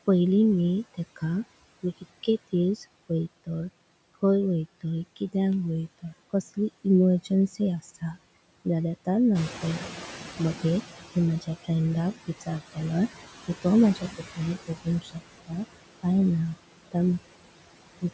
पहिल्ली मी तेक मे कित्ले दीस ना आनी खाय वायतान। आनी कितेक वायतान या सगळा सांगटलांय। मगर मी माझ्या फ्रेंड दाक विचारताल्या की तो माझ्या। कुत्र्याक बगुंक शकता गय म्हान तो